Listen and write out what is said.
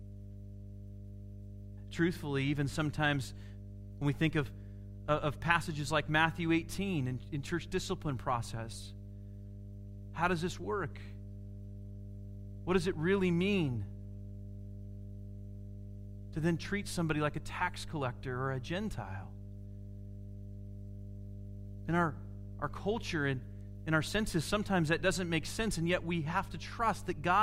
Truthfully, even sometimes when we think of of passages like Matthew 18 in, in church discipline process. How does this work? What does it really mean to then treat somebody like a tax collector or a Gentile? In our, our culture and in our senses, sometimes that doesn't make sense, and yet we have to trust that God's